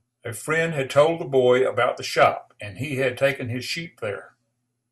A friend had told the boy about the shop, and he had taken his sheep there.